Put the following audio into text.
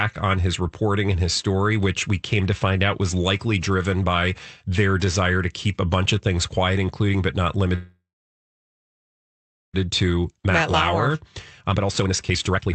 back on his reporting and his story, which we came to find out was likely driven by their desire to keep a bunch of things quiet, including but not limited to Matt, Matt Lauer, Lauer. Um, but also in this case directly